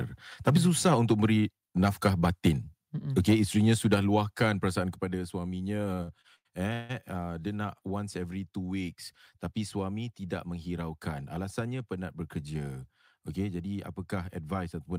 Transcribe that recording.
tapi hmm. susah untuk beri nafkah batin. Hmm. Okay, isterinya sudah luahkan perasaan kepada suaminya eh, uh, Dia nak once every two weeks Tapi suami tidak menghiraukan Alasannya penat bekerja Okay, jadi apakah advice ataupun